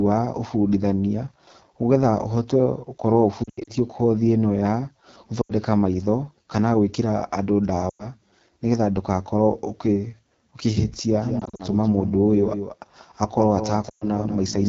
wa ũbũndithania , nĩgetha ũhote gũkorwo ũbũndithĩtio kothi ya gũthondeka maitho, kana gwĩkira andũ ndawa nĩgetha ndũgakorwo ũkĩ ũkĩhitia na gũtũma mũndũ ũyũ akorwo atakũona maica-inĩ